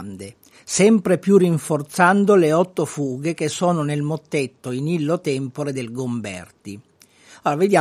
grande, sempre più rinforzando le otto fughe che sono nel mottetto in illo tempore del Gomberti. Allora, vediamo